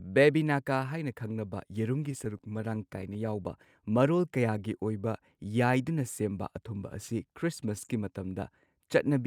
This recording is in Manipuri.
ꯕꯦꯕꯤꯅꯀꯥ ꯍꯥꯏꯅ ꯈꯪꯅꯕ ꯌꯦꯔꯨꯝꯒꯤ ꯁꯔꯨꯛ ꯃꯔꯥꯡ ꯀꯥꯏꯅ ꯌꯥꯎꯕ ꯃꯔꯣꯜ ꯀꯌꯥꯒꯤ ꯑꯣꯏꯕ ꯌꯥꯏꯗꯨꯅ ꯁꯦꯝꯕ ꯑꯊꯨꯝꯕ ꯑꯁꯤ ꯈ꯭ꯔꯤꯁꯃꯁꯀꯤ ꯃꯇꯝꯗ ꯆꯠꯅꯕꯤ